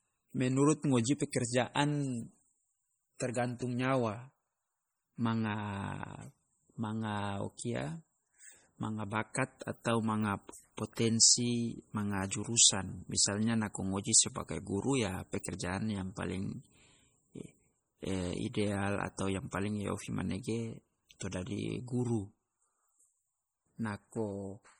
Menurut ngoji pekerjaan. Tergantung nyawa, manga manga o kia manga bakat atau manga potensi manga jurusan, misalnya nako ngoji sebagai guru ya pekerjaan yang paling ideal atau yang paling i ofi manege to dadi guru. Nako